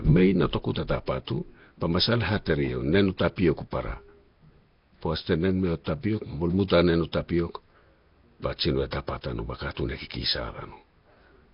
mei notoku ta tapat u. Ba masal e hat er eiau, "Nen u tapiok u para", poaj te nen meiau u tapiok, mol muta ne no tapiok ba jino e tapat a no ba katun e kikisal a no.